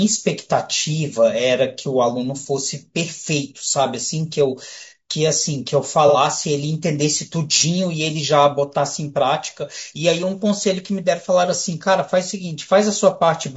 expectativa era que o aluno fosse perfeito, sabe? Assim, que eu, que assim, que eu falasse, ele entendesse tudinho e ele já botasse em prática. E aí um conselho que me deram falar assim, cara, faz o seguinte, faz a sua parte